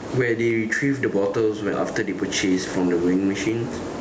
where they retrieve the bottles when after they purchase from the vending machine